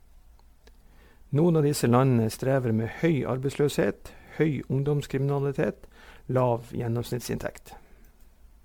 Noen av disse landene strever med høy arbeidsløshet , høy ungdomskriminalitet, lav gjennomsnittsinntekt.